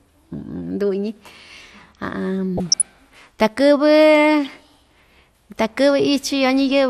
nduu‑iñi takɨ́vɨ takɨ́vɨ ichiyo ñiyɨvɨ